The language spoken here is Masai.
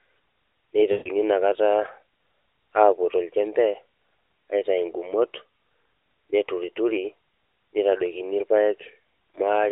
neitokini ina kata apuo tolchembe aitau ingumot neturituri nitadoikini irpayek maare